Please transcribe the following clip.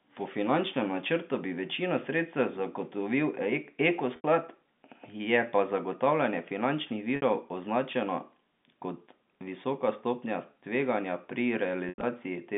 Po finančnem načrtu bi večino sredstev zagotovil Ekosklad, je pa zagotavljanje finančnih virov označeno kot visoka stopnja tveganja pri realizaciji